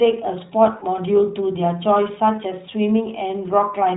take a sports module to their choice such as swimming and rock